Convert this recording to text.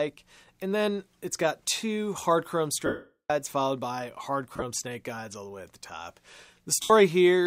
and then it's got two hard chrome stripping guides followed by hard chrome snake guides all the way at the top. The story here